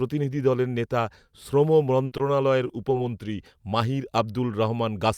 প্রতিনিধি দলের নেতা শ্রম মন্ত্রণালয়ের উপমন্ত্রী মাহির আবদুল রহমান